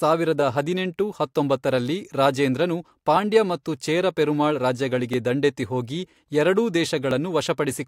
ಸಾವಿರದ ಹದಿನೆಂಟು, ಹತ್ತೊಂಬತ್ತರಲ್ಲಿ, ರಾಜೇಂದ್ರನು ಪಾಂಡ್ಯ ಮತ್ತು ಚೇರ ಪೆರುಮಾಳ್ ರಾಜ್ಯಗಳಿಗೆ ದಂಡೆತ್ತಿ ಹೋಗಿ ಎರಡೂ ದೇಶಗಳನ್ನು ವಶಪಡಿಸಿಕೊಂಡನು.